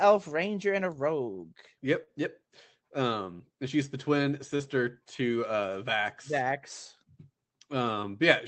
elf ranger and a rogue. Yep, yep. Um, and she's the twin sister to uh Vax. Vax. Um, but yeah,